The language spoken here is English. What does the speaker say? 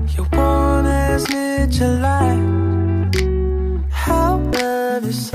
How love you